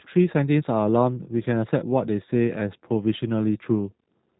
three scientists are alarmed we can accept what they say as provisionally true